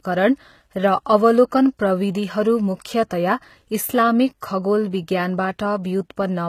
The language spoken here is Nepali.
उपकरण र अवलोकन प्रविधिहरू मुख्यतया इस्लामिक खगोल विज्ञानबाट व्युत्पन्न